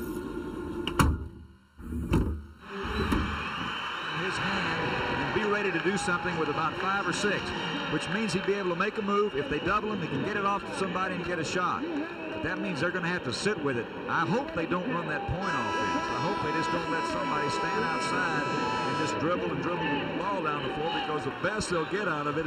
ready to do something with about five or six, which means he'd be able to make a move. If they double him, he can get it off to somebody and get a shot. But that means they're going to have to sit with it. I hope they don't run that point offense. I hope they just don't let somebody stand outside and just dribble and dribble the ball down the floor because the best they'll get out of it